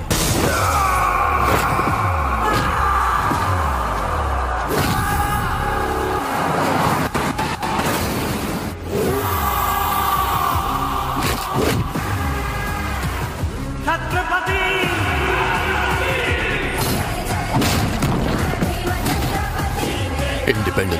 Boom. Independence